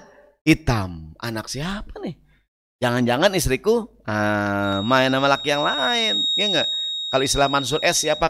hitam. Anak siapa nih? Jangan-jangan istriku ah, main nama laki yang lain. Ya enggak? Kalau istilah Mansur S, siapa